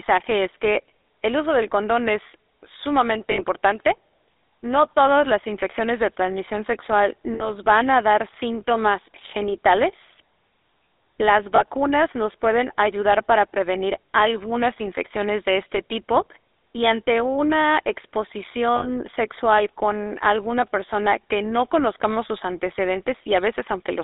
aprendizaje es que el uso del condón es sumamente importante. No todas las infecciones de transmisión sexual nos van a dar síntomas genitales, las vacunas nos pueden ayudar para prevenir algunas infecciones de este tipo y ante una exposición sexual con alguna persona que no conozcamos sus antecedentes y a veces aunque los